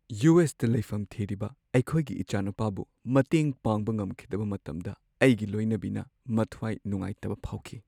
U. S. ꯇ ꯂꯩꯐꯝ ꯊꯤꯔꯤꯕ ꯑꯩꯈꯣꯏꯒꯤ ꯏꯆꯥꯅꯨꯄꯥꯕꯨ ꯃꯇꯦꯡ ꯄꯥꯡꯕ ꯉꯝꯈꯤꯗꯕ ꯃꯇꯝꯗ ꯑꯩꯒꯤ ꯂꯣꯏꯅꯕꯤꯅ ꯃꯊ꯭ꯋꯥꯏ ꯅꯨꯡꯉꯥꯏꯇꯕ ꯐꯥꯎꯈꯤ꯫